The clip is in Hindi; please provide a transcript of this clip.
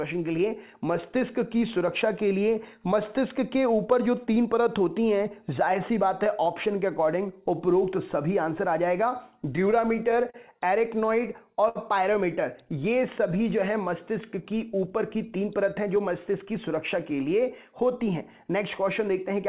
प्रश्न के लिए मस्तिष्क की सुरक्षा के लिए मस्तिष्क के ऊपर जो तीन परत होती हैं जाहिर सी बात है ऑप्शन के अकॉर्डिंग उपरोक्त सभी आंसर आ जाएगा ड्यूरामीटर एरेक्नोइड और पायरोमीटर ये सभी जो है मस्तिष्क की ऊपर की तीन परत हैं जो मस्तिष्क की सुरक्षा के लिए होती हैं नेक्स्ट क्वेश्चन देखते हैं क्या